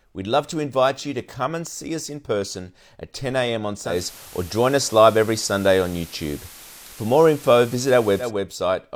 We'd love to invite you to come and see us in person at 10 a.m. on Sundays or join us live every Sunday on YouTube. For more info, visit our website